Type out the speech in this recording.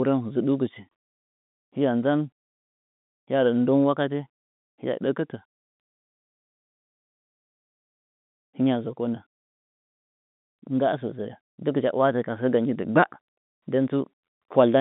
wura zuɗugɨchi hɨya nzan hɨya rɚ ndoung wakate hɨya ɗkɚtɚ hɨn ya zɚkonɚ ngga sosai dɨgɨcha ‘wahatɚ ka sɚ ganyi dɨggba nden tsu hwai